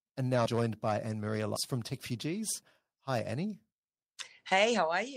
And now joined by Anne Marie Elias from TechFugees. Hi, Annie. Hey, how are